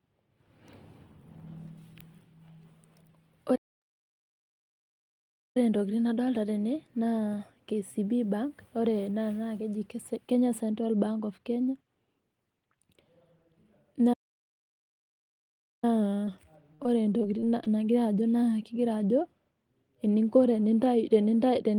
ore itokitin naadolta tene naa KCB bank ore ena naa keji naa ore ntokitin nagira ajo naa kegira ajo eningo ,tenitayu